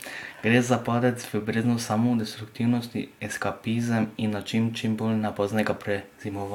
Gre za padec v brezno samodestruktivnosti, eskapizem in način čim bolj neopaznega prezimovanja